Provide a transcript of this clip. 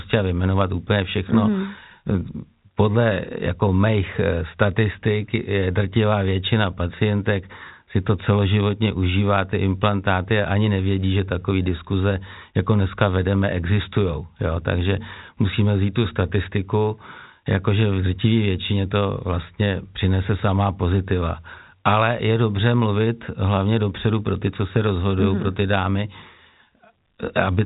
a vyjmenovat úplně všechno. Mm podle jako mých eh, statistik je drtivá většina pacientek si to celoživotně užívá ty implantáty a ani nevědí, že takové diskuze, jako dneska vedeme, existují. Jo? Takže musíme vzít tu statistiku, jakože v drtivé většině to vlastně přinese samá pozitiva. Ale je dobře mluvit hlavně dopředu pro ty, co se rozhodují, mm. pro ty dámy, aby